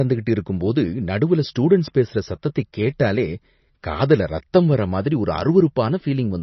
நடந்துகிட்டு இருக்கும்போது நடுவுல ஸ்டூடண்ட்ஸ் பேசுற சத்தத்தை கேட்டாலே காதுல ரத்தம் வரமாரி ஒரு அருவருப்பான ஃபீலிங்